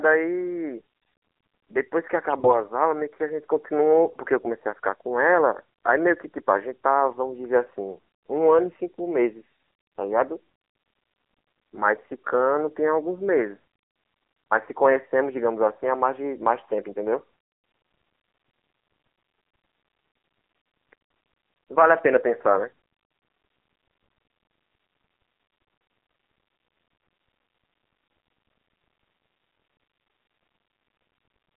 Aí, depois que acabou as aulas, meio que a gente continuou, porque eu comecei a ficar com ela. Aí meio que, tipo, a gente tá, vamos dizer assim, um ano e cinco meses, tá ligado? Mas ficando tem alguns meses. Mas se conhecemos, digamos assim, há mais de mais tempo, entendeu? Vale a pena pensar, né?